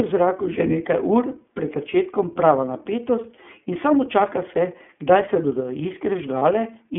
v zraku že nekaj ur pred začetkom prava napetost, in samo čaka se, kdaj se bodo iskre vžgale